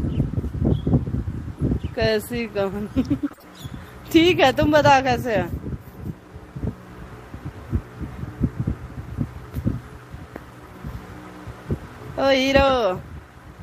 कैसी कहानी ठीक है तुम बता कैसे है ओ हीरो